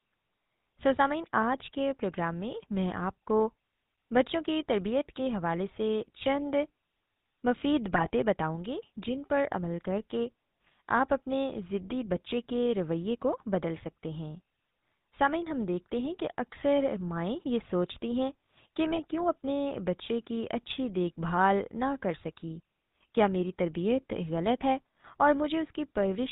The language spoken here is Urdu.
سوسامین آج کے پروگرام میں میں آپ کو بچوں کی تربیت کے حوالے سے چند مفید باتیں بتاؤں گی جن پر عمل کر کے آپ اپنے ضدی بچے کے رویے کو بدل سکتے ہیں سامعین ہم دیکھتے ہیں کہ اکثر مائیں یہ سوچتی ہیں کہ میں کیوں اپنے بچے کی اچھی دیکھ بھال نہ کر سکی کیا میری تربیت غلط ہے اور مجھے اس کی پرورش